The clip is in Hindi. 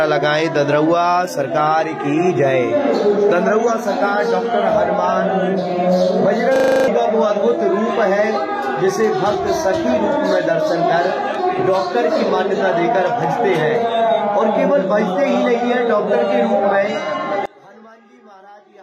लगाए ददरुआ सरकार की जय ददरुआ सरकार डॉक्टर हनुमान बजरंग का वो अद्भुत रूप है जिसे भक्त सखी रूप में दर्शन कर डॉक्टर की मान्यता देकर भजते हैं और केवल भजते ही नहीं है डॉक्टर के रूप में हनुमान जी महाराज